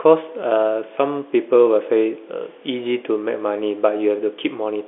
because uh some people will say uh easy to make money but you have to keep monitor